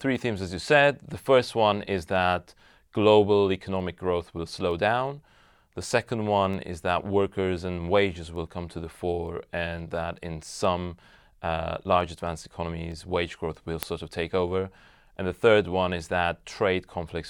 three themes, as you said. The first one is that global economic growth will slow down. The second one is that workers and wages will come to the fore, and that in some uh, large advanced economies, wage growth will sort of take over. And the third one is that trade conflicts